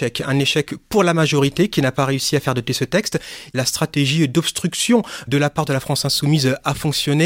un échec pour la majorité qui n'a pas réussi à faire doter ce texte. La stratégie d'obstruction de la part de la France insoumise a fonctionné.